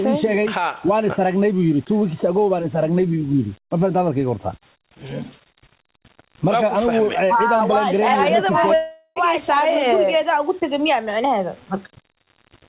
ii sheegay waan is buu yidhi two weeks ago baan is buu igu yidhi ma faranta hadalkayga hortaa marka anigu eh, cidaan balayn garayn eh.